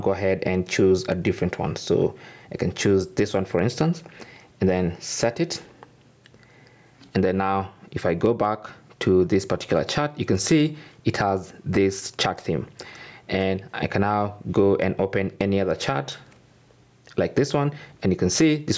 go ahead and choose a different one. So I can choose this one, for instance, and then set it and then now if I go back to this particular chart, you can see it has this chart theme. And I can now go and open any other chart like this one. And you can see this